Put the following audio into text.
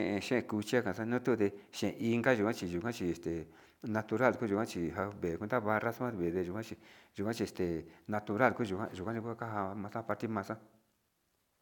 chichen kuxhia xana'a kutute te iin kaxhinda xhi yuu kuanchi este natural chijajn kuenta barra xuan vende yuan chi yuan chi natural kuyua kuyua njaka njataxi maxa'a.